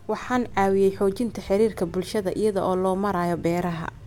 Waxay caawiyaan xoojinta xiriirka bulshada iyada oo loo marayo beeraha.